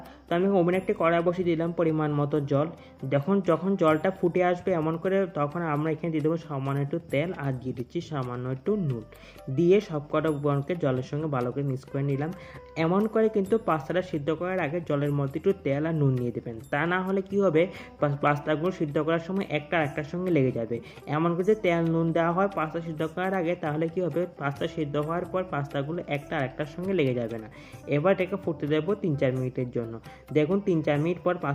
তো আমি ওভেনে একটি কড়াই বসিয়ে দিলাম পরিমাণ মতো জল যখন যখন জলটা ফুটে আসবে এমন করে তখন আমরা এখানে দিয়ে দেবো সামান্য একটু তেল আর দিয়ে দিচ্ছি সামান্য একটু নুন দিয়ে সবকটা উপকরণকে জলের সঙ্গে ভালো করে মিক্স করে নিলাম এমন করে কিন্তু পাস্তাটা সিদ্ধ করার আগে জলের মধ্যে একটু তেল আর নুন নিয়ে দেবেন তা না হলে কি হবে পাস্তাগুলো সিদ্ধ করার সময় একটা একটার সঙ্গে লেগে যাবে এমন করে তেল নুন দেওয়া হয় পাস্তা সিদ্ধ করার আগে তাহলে কি হবে পাস্তা সিদ্ধ হওয়ার পর পাস্তাগুলো একটা একটার সঙ্গে লেগে যাবে না এবার এটাকে ফুটতে দেবো তিন চার মিনিটের জন্য দেখুন তিন চার মিনিট পর